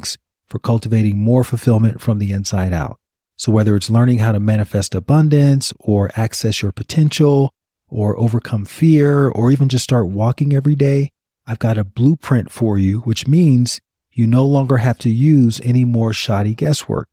for cultivating more fulfillment from the inside out. So, whether it's learning how to manifest abundance or access your potential or overcome fear or even just start walking every day, I've got a blueprint for you, which means you no longer have to use any more shoddy guesswork